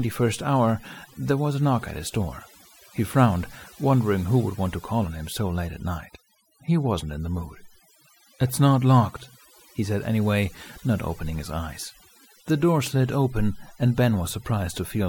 first hour, there was a knock at his door. He frowned, wondering who would want to call on him so late at night. He wasn't in the mood. It's not locked, he said anyway, not opening his eyes. The door slid open, and Ben was surprised to feel